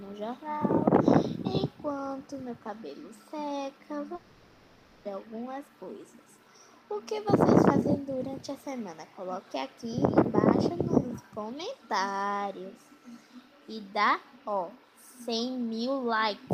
o jornal. Enquanto meu cabelo seca, algumas coisas. O que vocês fazem durante a semana? Coloque aqui embaixo nos comentários. E dá, ó, 100 mil likes.